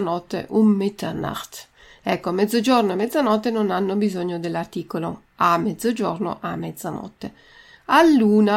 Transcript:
mezzanotte, um Mitternacht. Ecco, mezzogiorno e mezzanotte non hanno bisogno dell'articolo a mezzogiorno, a mezzanotte. All'una,